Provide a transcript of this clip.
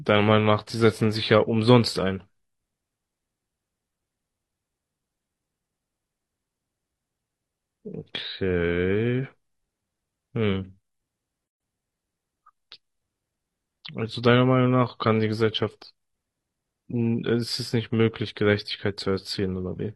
deiner Meinung nach, die setzen sich ja umsonst ein. Okay. Hm. Also deiner Meinung nach kann die Gesellschaft, n- es ist nicht möglich, Gerechtigkeit zu erzielen, oder wie?